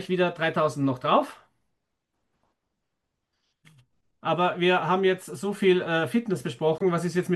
wieder 3000 noch drauf. Aber wir haben jetzt so viel äh, Fitness besprochen. Was ist jetzt mit